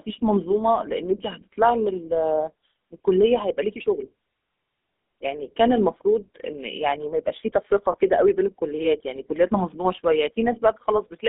مفيش منظومه لان انت هتطلعي من ال- آه، من الكليه هيبقى ليكي شغل يعني كان المفروض ان يعني ما يبقاش فيه تفرقه كده قوي بين الكليات يعني كلياتنا مظلومه شويه في ناس بقى خلاص بتلاقي